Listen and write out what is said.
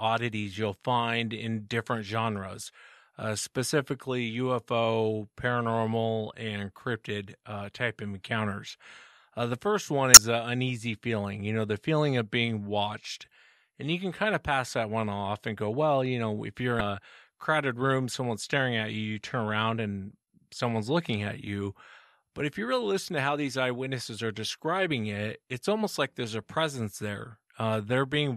oddities you'll find in different genres, uh, specifically UFO, paranormal, and cryptid uh, type of encounters. Uh, the first one is uneasy uh, feeling, you know, the feeling of being watched. And you can kind of pass that one off and go, well, you know, if you're a crowded room, someone's staring at you, you turn around and someone's looking at you. But if you really listen to how these eyewitnesses are describing it, it's almost like there's a presence there. Uh, they're being